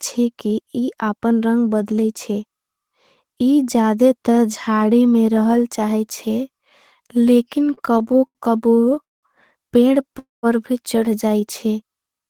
की इआपन रङ्ग बदलेंचे।